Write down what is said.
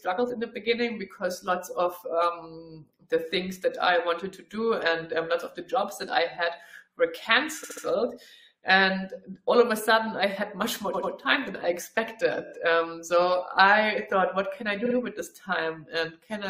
struggled in the beginning because lots of um, the things that I wanted to do and um, lots of the jobs that I had were canceled and all of a sudden i had much more time than i expected um, so i thought what can i do with this time and can